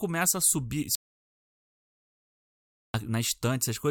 começa a subir. Se na estante, essas coisas,